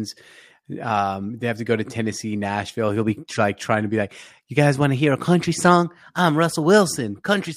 Um, they have to go to Tennessee, Nashville. He'll be like trying to be like, "You guys want to hear a country song? I'm Russell Wilson. Country